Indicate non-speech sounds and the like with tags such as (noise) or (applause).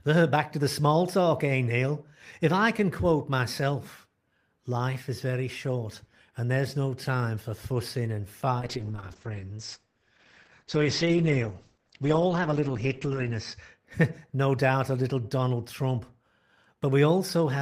Back to the small talk, eh, Neil? If I can quote myself, life is very short and there's no time for fussing and fighting, my friends. So you see, Neil, we all have a little Hitler in us, (laughs) no doubt a little Donald Trump, but we also have